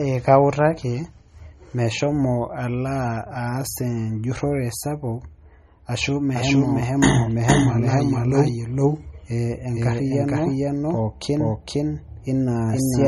Kautaki meshomo alo aas enhurore ashu meshomo ayiolou enkariano inasiai